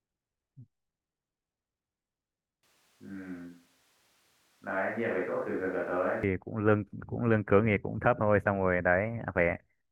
ừ đấy nhiều cái chỗ thử việc ở tới thì cũng lương cũng lương cứng thì cũng thấp thôi xong rồi đấy phải